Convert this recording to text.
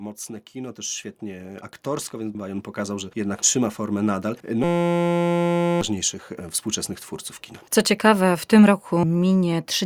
mocne kino, też świetnie aktorsko, więc Bajon pokazał, że jednak trzyma formę nadal. No najważniejszych e, współczesnych twórców kina. Co ciekawe, w tym roku minie